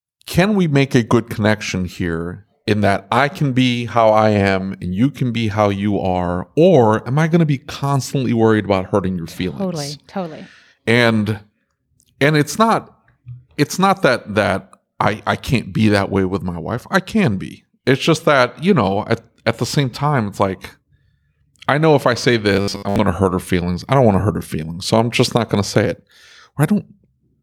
can we make a good connection here in that I can be how I am and you can be how you are or am I going to be constantly worried about hurting your feelings? Totally, totally. And and it's not it's not that that I, I can't be that way with my wife. I can be. It's just that, you know, at, at the same time, it's like, I know if I say this, I'm going to hurt her feelings. I don't want to hurt her feelings. So I'm just not going to say it. I don't,